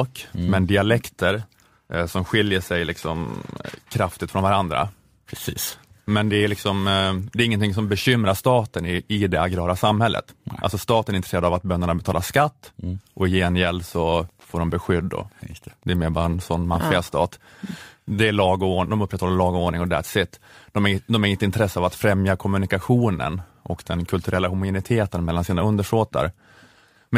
mm. men dialekter eh, som skiljer sig liksom kraftigt från varandra. Precis. Men det är, liksom, eh, det är ingenting som bekymrar staten i, i det agrara samhället. Nej. Alltså staten är intresserad av att bönderna betalar skatt mm. och i gengäld så får de beskydd. Då. Det. det. är mer bara en sån maffiastat. Ja. Det är lag och ordning, de upprätthåller lag och ordning och that's it. De har inget intresse av att främja kommunikationen och den kulturella homogeniteten mellan sina undersåtar. Men